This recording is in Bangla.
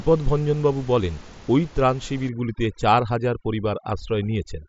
বিপদভঞ্জনবাবু বলেন ওই ত্রাণ শিবিরগুলিতে চার হাজার পরিবার আশ্রয় নিয়েছেন